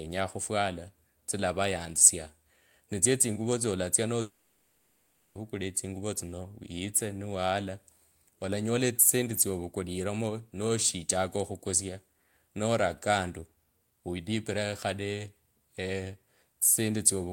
nende etsinguvo tsyolatya olakhukula etsinguvo tsino witse niwakhala olanyole etsisendi tsyovukuliromo noshichaka okhukusya nora kando wulipile